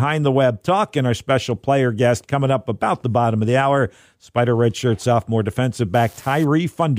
Behind the Web talk and our special player guest coming up about the bottom of the hour. Spider Redshirt sophomore defensive back Tyreek